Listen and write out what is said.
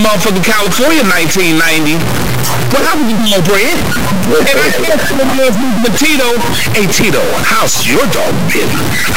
motherfucking California in 1990. Well, how was the dog bred? and I said Tito, hey Tito, how's your dog bred?